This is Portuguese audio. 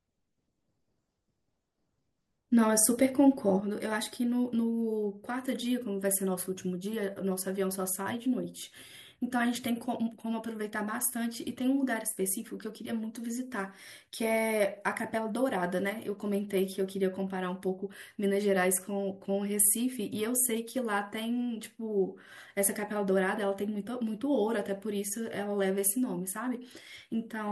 Não, eu super concordo. Eu acho que no, no quarto dia, como vai ser nosso último dia, o nosso avião só sai de noite. Então a gente tem como, como aproveitar bastante. E tem um lugar específico que eu queria muito visitar, que é a Capela Dourada, né? Eu comentei que eu queria comparar um pouco Minas Gerais com, com Recife. E eu sei que lá tem, tipo, essa Capela Dourada, ela tem muito, muito ouro, até por isso ela leva esse nome, sabe? Então,